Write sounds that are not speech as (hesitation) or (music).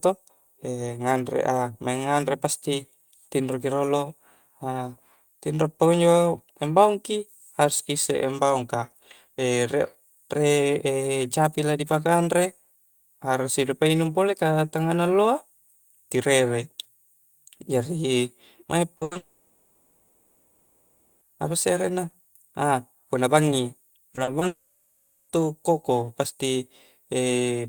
to, (hesitation) nanre a maing a nganre, pasti a tinro ki rolo, (hesitation) tinro pakunjo (hesitation) ambaung ki, harus ki isse ambaung, ka (hesitation) riek (hesitation) riek capi ladi pakanre, harus i dipainung pole ka tangngana alloa, tirerei, jari maing pakunjo, apasse arenna, a punna bangngi, punna bangngi battu koko, pasti (hesitation)